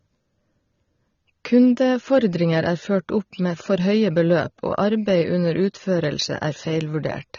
Kundefordringer er ført opp med for høye beløp, og arbeid under utførelse er feilvurdert.